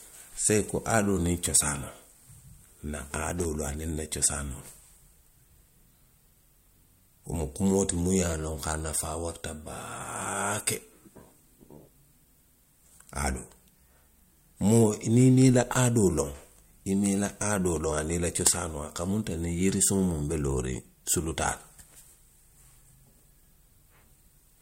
saayiŋ i ko aadoo niŋ cosaanoo. nna aadoolu aniŋ nna cosaanoolu, wo kumoo ti muŋ ye a loŋ, a nafaa warata baake. Aadoo. moo, niŋ i maŋ i la aadoo loŋ, i maŋ i la aadoo a niŋ i la cosaanoo. a kamunta yiri suŋo muŋ be looriŋ, sulu te a la.